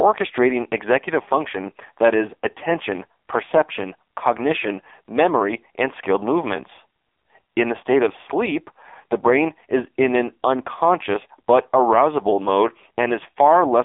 orchestrating executive function that is, attention, perception, cognition, memory, and skilled movements. In the state of sleep, the brain is in an unconscious but arousable mode and is far less